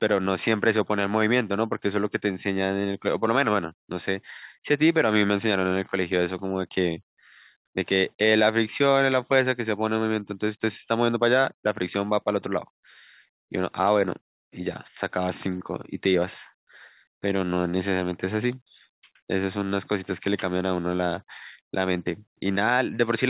pero no siempre se opone al movimiento, ¿no? Porque eso es lo que te enseñan en el colegio, por lo menos, bueno, no sé si a ti, pero a mí me enseñaron en el colegio eso como de que, de que eh, la fricción es la fuerza que se opone al movimiento, entonces usted se está moviendo para allá, la fricción va para el otro lado. Y uno, ah, bueno, y ya, sacabas cinco y te ibas, pero no necesariamente es así. Esas son unas cositas que le cambian a uno la, la mente. Y nada, de por sí